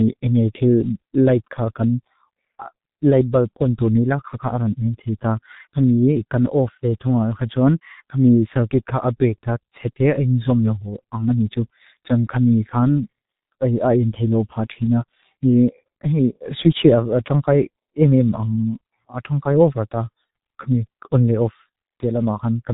engay til light kan, light bulb ondón nila kakaaran eng te ta. Kami ikan off de tunga khacun, kami circuit ka abek ta, tse te ayin zom logo angani tsú. Tsun kami kan ayin telo pati na. Hei switching a tsung kay em em a tsung kay over ta. Kami only off telo ma kan kami